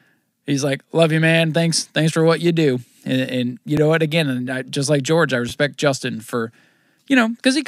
He's like, Love you, man. Thanks. Thanks for what you do. And, and you know what? Again, and I, just like George, I respect Justin for, you know, because he